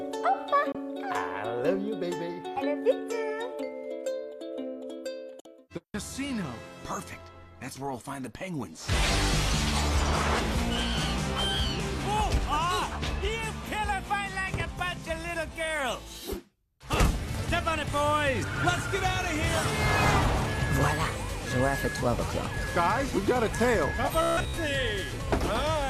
Papa. I love you, baby. I love you too. The casino. Perfect. That's where I'll find the penguins. Oh, ah! You killer fight like a bunch of little girls! on it, boys! Let's get out of here! Voila! Giraffe at 12 o'clock. Guys, we have got a tail. Paparazzi!